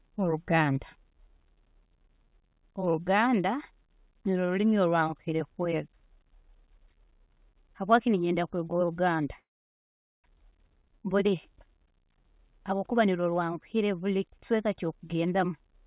Oluganda, oluganda nirwe rurimi orwanguhire kwega, habwaki ninyenda kwega oluganda, buri, habwokuba nirwe rwanguhire, buri kicweeka eki okugendamu,